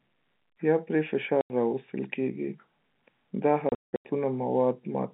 یا پرې فشار راوستل کېږي. دا حرکتونه مواد